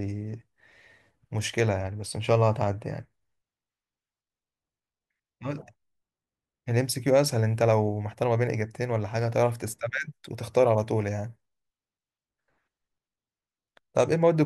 لي مشكلة يعني بس إن شاء الله هتعدي يعني الام سي كيو اسهل انت لو محتار ما بين اجابتين ولا حاجه هتعرف تستبعد وتختار على طول يعني طب ايه مواد